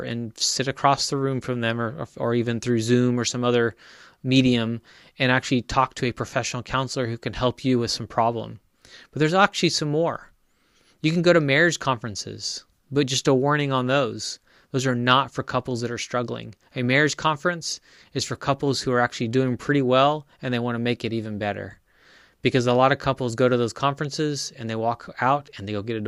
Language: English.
and sit across the room from them or, or even through Zoom or some other medium and actually talk to a professional counselor who can help you with some problem. But there's actually some more. You can go to marriage conferences, but just a warning on those. Those are not for couples that are struggling. A marriage conference is for couples who are actually doing pretty well and they want to make it even better. Because a lot of couples go to those conferences and they walk out and they go get a